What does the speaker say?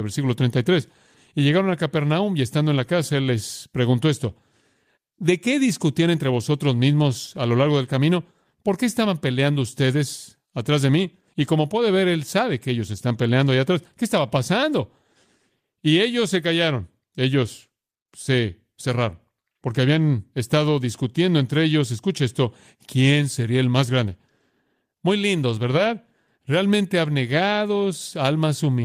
versículo 33. Y llegaron a Capernaum y estando en la casa, él les preguntó esto. ¿De qué discutían entre vosotros mismos a lo largo del camino? ¿Por qué estaban peleando ustedes atrás de mí? Y como puede ver, él sabe que ellos están peleando allá atrás. ¿Qué estaba pasando? Y ellos se callaron. Ellos se cerraron porque habían estado discutiendo entre ellos, escucha esto, ¿quién sería el más grande? Muy lindos, ¿verdad? Realmente abnegados, almas